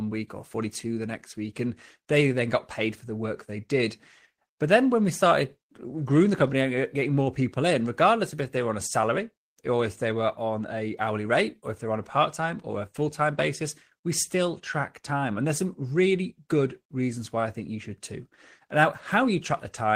week or 42 the next week. And they then got paid for the work they did. But then when we started growing the company and getting more people in, regardless of if they were on a salary or if they were on a hourly rate or if they're on a part-time or a full-time basis, we still track time. And there's some really good reasons why I think you should too. Now, how you track the time